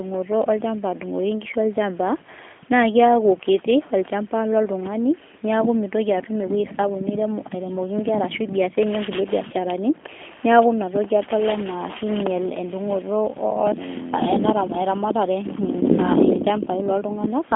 tendungoto olchamba adungoki inkishu olchamba naakeaku kiti olchamba lontungani niakumeitoli atum ewueji sapuk nirem aitemoki inkera ashua iyasie ninye inkulie biasharani niaku inatoki adol anaa keinyiala endungoto aaah eramatare olchambai looltunganka